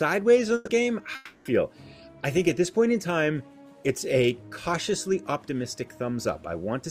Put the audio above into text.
sideways on the game? How feel? I think at this point in time, it's a cautiously optimistic thumbs up. I want to